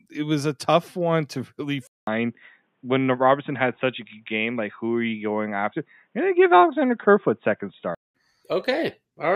it was a tough one to really find when Robertson had such a good game. Like, who are you going after? I'm gonna give Alexander Kerfoot second star. Okay, all